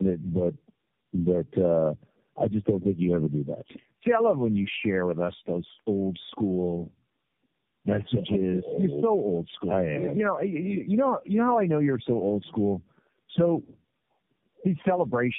it, but but uh I just don't think you ever do that. See, I love when you share with us those old school messages. So, so you're so old school. I am. You, you know, you, you, know, you know how I know you're so old school. So these celebrations